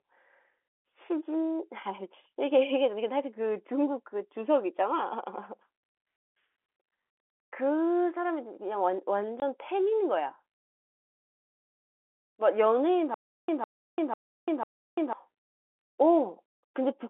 시진, 이렇게, 이게, 이게 하여튼 그 중국 그 주석 있잖아. 그 사람이 그냥 완, 완전 팬인 거야. 막 연예인 어. 근데 북,